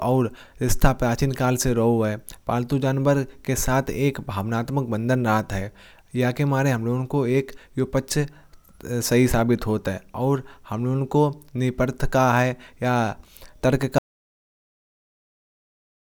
और इस था प्राचीनकाल से रहो। बाई पालतू जानवर के साथ एक भावनात्मक बंधन रात है। या के मारे हम लोगों को एक रूप से सही साबित होता है और हम उनको नहीं पड़ता है। या तर्क का